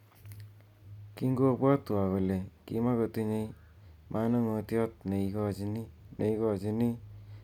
Kingobwatwa kole komakotinyei manongotiot neikochini